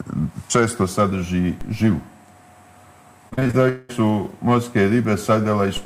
često sadrži živu. Najzdravije su morske ribe, sardela i